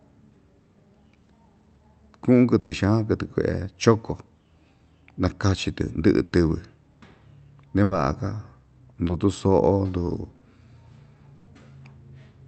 ku'un kɨtɨ xan kɨtɨ kue'e choko nakachi‑tɨ ndɨ'ɨ tɨvɨ ñava'a‑ka ndu tuso'o ndu